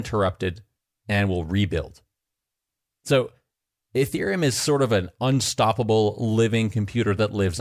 uninterrupted and will rebuild. So, Ethereum is sort of an unstoppable living computer that lives